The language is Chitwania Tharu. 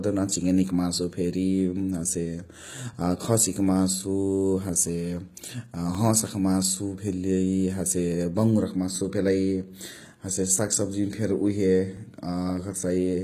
कदेउन न चिङनी क मासु फेरि, अ हसे खसी क मासु हसे अ हसक मासु भेलइ । हसे बाङ्गुर क मासु भेलइ । हसे साग सब्जी फेर उहे अ कथी कहसाइ